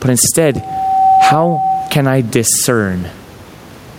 But instead, how can I discern?